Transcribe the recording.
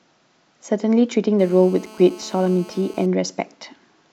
certainly treating the role with great solemnity and respect